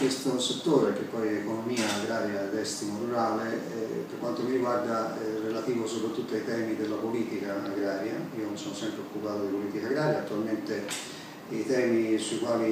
questo settore, che poi è economia agraria ed estimo rurale, eh, per quanto mi riguarda è eh, relativo soprattutto ai temi della politica agraria. Io mi sono sempre occupato di politica agraria, attualmente i temi sui